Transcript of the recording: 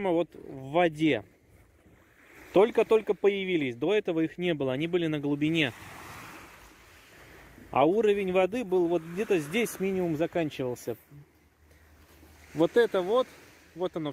вот в воде. Только-только появились, до этого их не было, они были на глубине а уровень воды был вот где-то здесь минимум заканчивался. Вот это вот, вот оно,